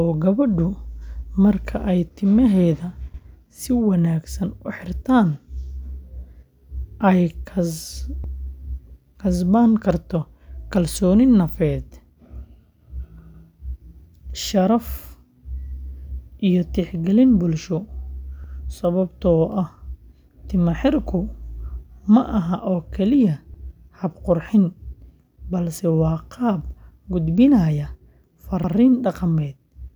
gabadhu marka ay timaheeda si wanaagsan u xiratana ay kasban karto kalsooni nafeed, sharaf iyo tixgelin bulsho, sababtoo ah timo-xirku ma aha oo kaliya hab qurxin, balse waa qaab gudbinaya farriin dhaqameed